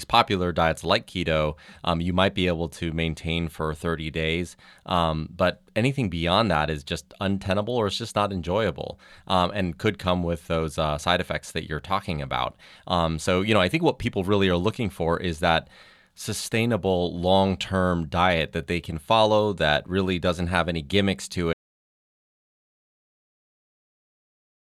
popular diets like keto, um, you might be able to maintain for 30 days, um, but anything beyond that is just untenable or it's just not enjoyable um, and could come with those uh, side effects that you're talking about. Um, so, you know, I think what people really are looking for is that sustainable long term diet that they can follow that really doesn't have any gimmicks to like.